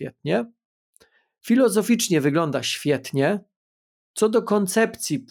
świetnie, filozoficznie wygląda świetnie, co do koncepcji,